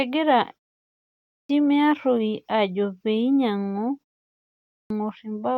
Kegira entim e Arroi ajo peinyang'u olong'or